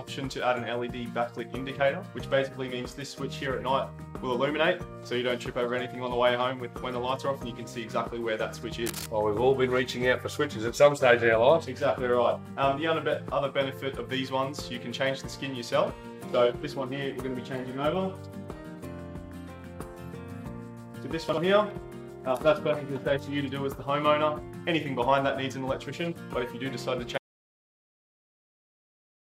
option to add an LED backlit indicator, which basically means this switch here at night will illuminate so you don't trip over anything on the way home with when the lights are off and you can see exactly where that switch is. Well, we've all been reaching out for switches at some stage in our lives. Exactly right. Um, the other, other benefit of these ones, you can change the skin yourself. So this one here, we're going to be changing over. To this one here, uh, that's perfectly safe for you to do as the homeowner. Anything behind that needs an electrician, but if you do decide to change perfect